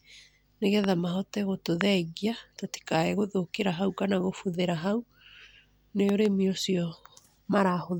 nĩgetha amahote gũtũthengia tũtikaae gũthũkĩra haũ kana kũbuthĩra hau. Nĩ ũrĩmi ũcio marahũthĩra.